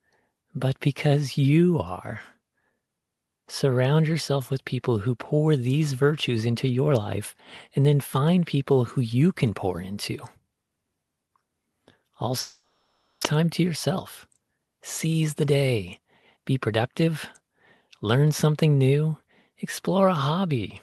but because you are. Surround yourself with people who pour these virtues into your life, and then find people who you can pour into. Also, time to yourself. Seize the day. Be productive. Learn something new. Explore a hobby.